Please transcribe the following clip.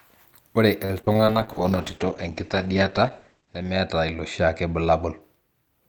ore iltungana onotito enkidatiata nemeeta iloshiake bulabul .